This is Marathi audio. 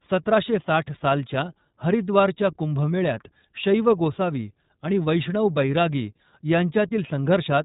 सतराशे साठ सालच्या हरिद्वारच्या कुंभमेळ्यात शैव गोसावी आणि वैष्णव बैरागी यांच्यातील संघर्षात